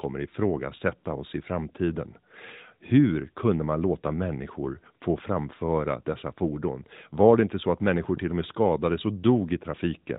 kommer ifrågasätta oss i framtiden. Hur kunde man låta människor få framföra dessa fordon? Var det inte så att människor till och med skadades och dog i trafiken?